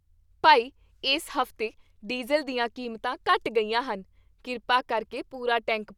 ਭਾਈ, ਇਸ ਹਫ਼ਤੇ ਡੀਜ਼ਲ ਦੀਆਂ ਕੀਮਤਾਂ ਘਟ ਗਈਆਂ ਹਨ। ਕਿਰਪਾ ਕਰਕੇ ਪੂਰਾ ਟੈਂਕ